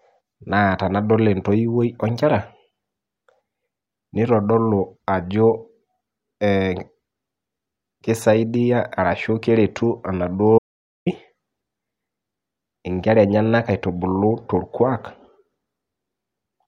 naa tenadol entoiwuoi onkera , nitodolu ajo ee kisaidia ashu keretu enaduo inkera enyenak aitubulu torkwak